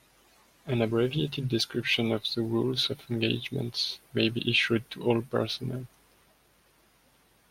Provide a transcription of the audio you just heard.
An abbreviated description of the rules of engagement may be issued to all personnel.